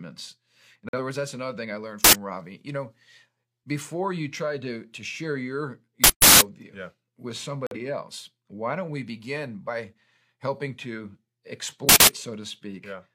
In other words, that's another thing I learned from Ravi. You know, before you try to to share your your worldview yeah. with somebody else, why don't we begin by helping to exploit, so to speak, yeah